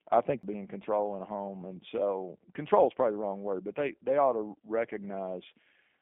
I think be in control in a home. And so, control is probably the wrong word, but they they ought to recognize